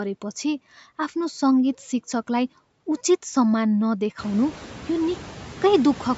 गरेपछि आफ्नो सङ्गीत शिक्षकलाई उचित सम्मान नदेखाउनु यो निकै दुःखको